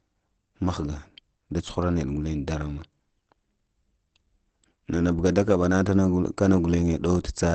muhga da tsuhra muntar, nana uga ta kaɓa nat na kana kuleh ɗon tsaɗa,